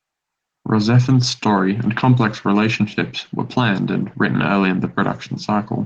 "RahXephon's" story and complex relationships were planned and written early in the production cycle.